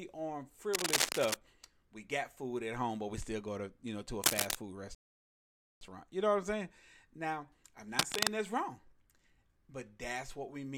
on frivolous stuff. We got food at home, but we still go to, you know, to a fast food restaurant. You know what I'm saying? Now, I'm not saying that's wrong, but that's what we